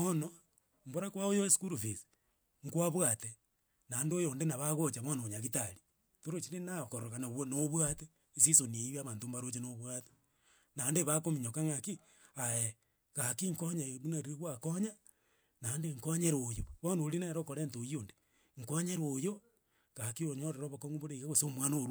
Bono, mbora kwaoa oyo eschool fees, nkwabwate, naende oyonde nabo agocha bono onyagetari, torochi rende naye okorogana nabo nobwate esisoni eywo abanto mbaroche nobwate. Naende ebakominyoka ng'aki aye, gaki nkonye buna riria gwakonya, naende nkonyere oyo bono oria nere okorente oywo onde, nkonyere oyo gaki onyorire obokong'u bore iga gose omwana